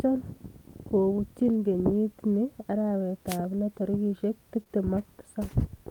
koputchini kenyit niti arawetab loo tarikishek tuptem ak tisap